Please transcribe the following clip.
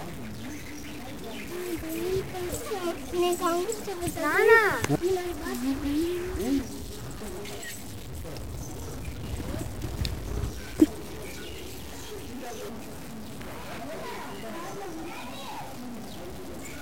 నేను కాంగ్రెస్ చూపిస్తాను